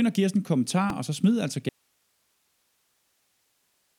ind og giv os en kommentar, og så smid altså gerne